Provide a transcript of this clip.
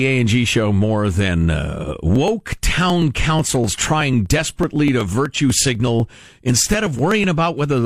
A&G show more than uh, woke town councils trying desperately to virtue signal instead of worrying about whether the